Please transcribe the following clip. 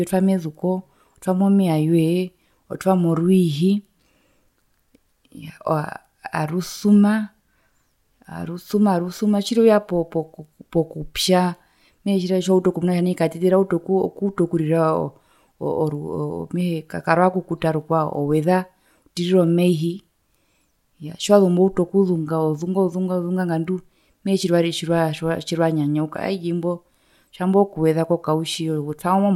otwamezuko otwamo meya woyeotwamo rwiihi arusuma arusuma arusuma tjirweya po po po pokupya mehee tjiwautu okumuna kutja nai katiti rwautu okuvanga okurira katiti mehee karwakukuta rukwao owoweza otirire omaihi tjiwazumbo outu okuzunga ozunga ozunga ozunga nganduu mehee tjirwa tjirwa tjirwa nyanyauka ayee imbo tjambo ookuwezako kautji otwamo